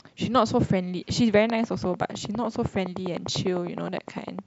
she's not so friendly she's very nice also but she's not so friendly and chill you know that kind